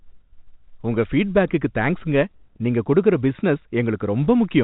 உங்க ஃபீட்பேக்குக்கு தேங்க்ஸ்ங்க, நீங்க குடுக்குற பிசினஸ் எங்களுக்கு ரொம்ப முக்கியம்.